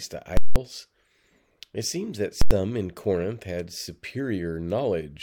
to idols. It seems that some in Corinth had superior knowledge